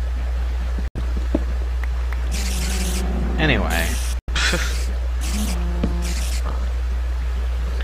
Anyway.